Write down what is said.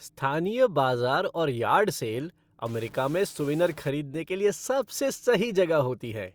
स्थानीय बाजार और यार्ड सेल अमेरिका में सूवेनिर खरीदने के लिए सबसे सही जगह होती हैं।